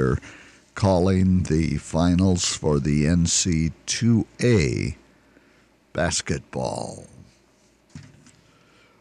calling the finals for the NC2A basketball.